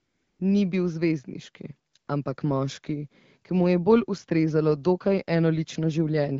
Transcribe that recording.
Ni bil zvezdniški, ampak moški, ki mu je bolj ustrezalo dokaj enolično življenje.